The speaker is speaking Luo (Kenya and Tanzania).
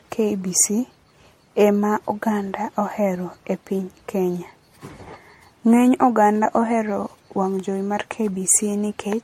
KBC ema oganda ohero e piny Kenya. Ng'eny oganda ohero wang' jowi mar KBC nikech